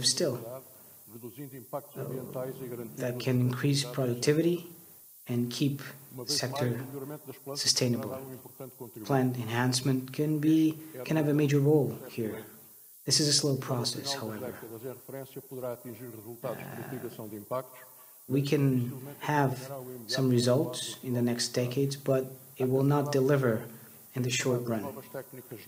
still, that can increase productivity and keep the sector sustainable. Plant enhancement can be can have a major role here. This is a slow process, however. Uh, we can have some results in the next decades, but it will not deliver in the short run.